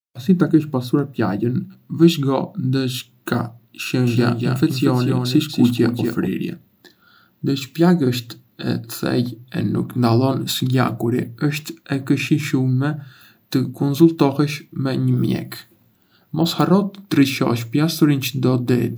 Pasi ta kesh pastruar plagën, vëzhgo ndëse ka shenja infeksioni, si skuqje o fryrje. Ndëse plagë është e thellë o nuk ndalon së gjakuari, është e këshillueshme të konsultohesh me një mjek. Mos harro të ndryshosh plasturin çdo ditë